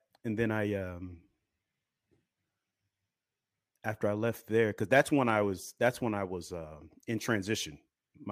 and then I um, after I left there, because that's when I was that's when I was uh, in transition. My